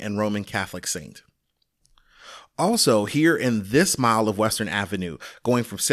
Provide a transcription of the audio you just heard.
and Roman Catholic saint. Also, here in this mile of Western Avenue, going from